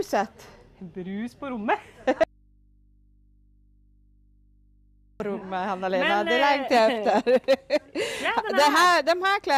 bruset. Brus på rummet. rummet Hanna-Lena, det eh, längtar jag efter. ja, här. de här